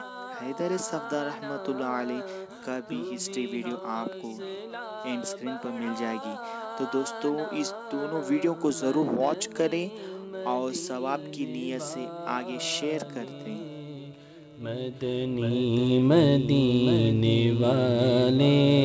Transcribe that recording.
हज़रत हैदर सफदार रहमत का भी हिस्ट्री वीडियो आपको एंड स्क्रीन पर मिल जाएगी तो दोस्तों इस दोनों वीडियो को ज़रूर वॉच करें और सवाब की नीयत से आगे शेयर करते हैं मदनी मदीने वाले